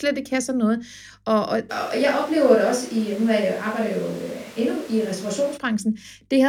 slet ikke have sådan noget. Og, og, og jeg oplever det også i, nu er jeg, arbejder jeg jo øh, endnu i restaurationsbranchen, det her